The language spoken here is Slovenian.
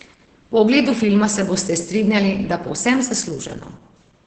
Po ogledu filma se boste strinjali, da povsem zasluženo.